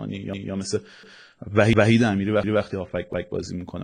یا مثل وحید امیری وقتی هافک بازی میکنه